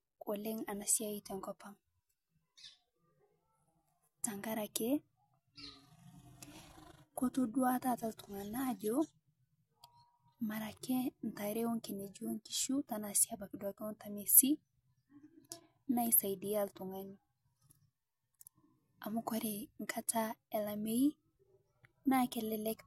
oleng ena siai to nkopang , tang'araki kotoduaa taata ltung'ana ajoo mara ake ntaare onkinejii onkishuu tana sii abaki ontamiesi naisaidia ltung'ani. Amu kore nkaata alaamei naa kelelek